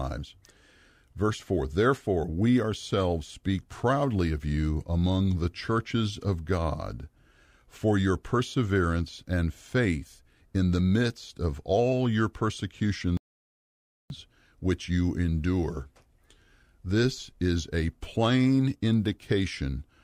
lives, Verse 4 Therefore, we ourselves speak proudly of you among the churches of God, for your perseverance and faith in the midst of all your persecutions which you endure. This is a plain indication